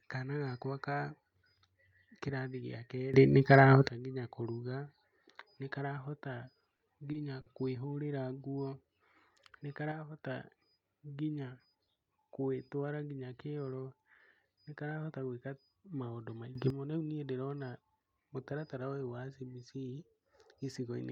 kana gakwa ka kĩrathi gĩa kerĩ nĩ karahota ngina kũruga, nĩ karahota nginya kwĩhũrĩra nguo, nĩ karahota nginya gwĩtwara nginya kĩoro, nĩ karahota gwĩka maũndũ maingĩ mũno. Rĩu niĩ ndĩrona mũtaratara ũyu wa CBC gĩcigo-inĩ